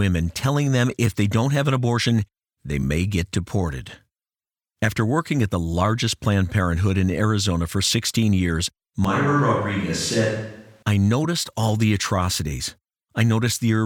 women, telling them if they don't have an abortion, they may get deported. After working at the largest Planned Parenthood in Arizona for 16 years, Myra Rodriguez said, I noticed all the atrocities. I noticed the